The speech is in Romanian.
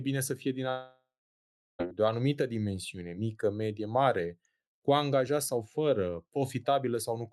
bine să fie din de o anumită dimensiune, mică, medie, mare, cu angajat sau fără, profitabilă sau nu